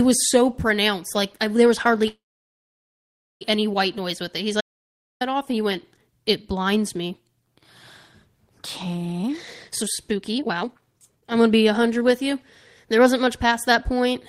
was so pronounced. Like I, there was hardly any white noise with it. He's like, that off?" And he went, "It blinds me." Okay. So spooky. Wow. I'm going to be 100 with you. There wasn't much past that point.